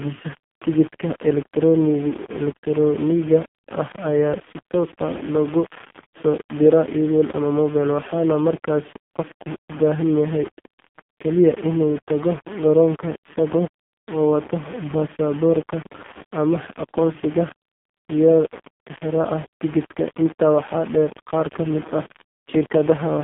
Tigidhka elektaroonigga ah ayaa si toos ah loogu soo diraa email ama mobile, waxaana markaas qofku u baahan yahay kaliya in uu tago garoonka isaga oo wata baasaboorka ama aqoonsiga, iyo tixraaca tigidhka. Intaa waxaa dheer, qaar ka mid ah shirkadaha